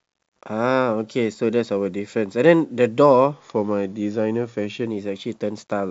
ah okay so that's our difference and then the door for my designer fashion is actually turnstile